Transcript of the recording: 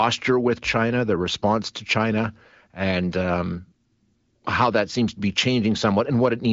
posture with China, the response to China, and um, how that seems to be changing somewhat and what it needs